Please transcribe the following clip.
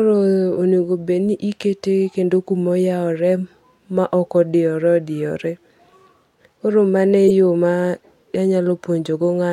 onego bed ni ikete kuma oyawre ok kuma odiyore odiyore koro mano e yo ma anyalo puonjogo